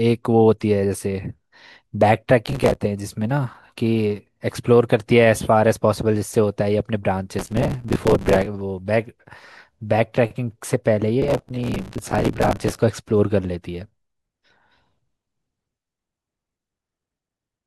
एक वो होती है जैसे बैक ट्रैकिंग कहते हैं जिसमें ना कि एक्सप्लोर करती है एज फार एज पॉसिबल जिससे होता है ये अपने ब्रांचेस में बिफोर ब्रैक वो बैक बैक ट्रैकिंग से पहले ये अपनी ब- सारी ब्रांचेस को एक्सप्लोर कर लेती है